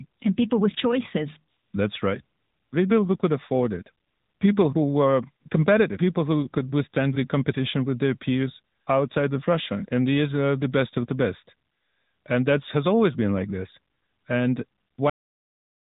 And people with choices. That's right. People who could afford it. People who were competitive, people who could withstand the competition with their peers, outside of Russia, and these are uh, the best of the best. And that has always been like this. And why